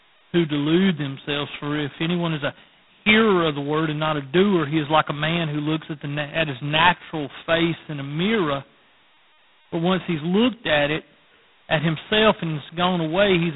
who delude themselves. For if anyone is a hearer of the word and not a doer, he is like a man who looks at, the, at his natural face in a mirror. For once he's looked at it, at himself and has gone away, he's